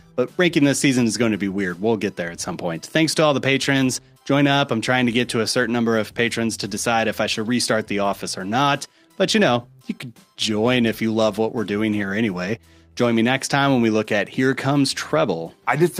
but ranking this season is going to be weird. We'll get there at some point. Thanks to all the patrons. Join up. I'm trying to get to a certain number of patrons to decide if I should restart the office or not. But you know, you could join if you love what we're doing here anyway. Join me next time when we look at Here Comes Treble. I